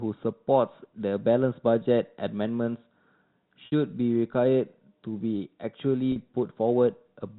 who supports the balance budget amendments should be require to be actually put forward a